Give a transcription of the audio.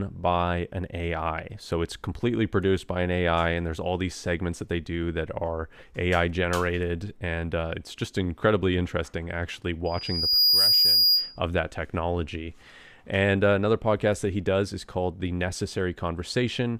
by an AI. So it's completely produced by an AI, and there's all these segments that they do that are AI generated. And uh, it's just incredibly interesting actually watching the progression of that technology. And uh, another podcast that he does is called The Necessary Conversation,